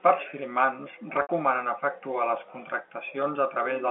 parts firmants recomanen efectuar les contractacions a través del